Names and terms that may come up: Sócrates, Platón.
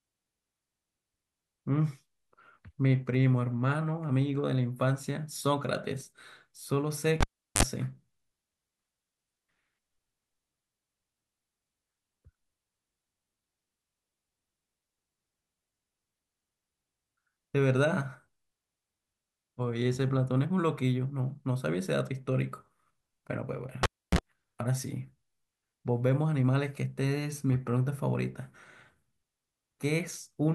Mm, mi primo, hermano, amigo de la infancia, Sócrates. Solo sé sé. De verdad. Oye, ese Platón es un loquillo. No, no sabía ese dato histórico. Pero pues bueno, ahora sí. Volvemos a animales, que esta es mi pregunta favorita. ¿Qué es un